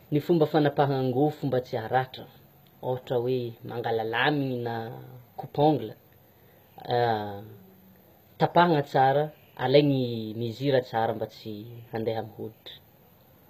Ny fomba fanapahana angofo mba tsy haratra, ôhatra hoe mangala lamme na coupe onge, tapahana tsara, alainy mesure tsara, mba tsy handeha amin'ny hoditra.